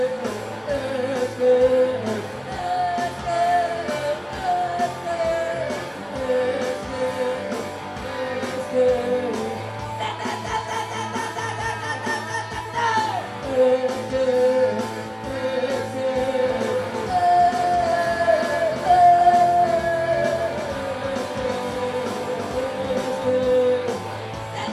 day.